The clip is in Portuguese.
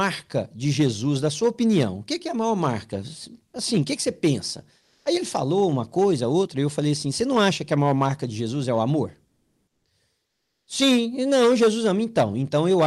marca de Jesus, da sua opinião? O que, que é a maior marca? Assim, o que, que você pensa? Aí ele falou uma coisa, outra, e eu falei assim: você não acha que a maior marca de Jesus é o amor? Sim, e não, Jesus ama. Então, então eu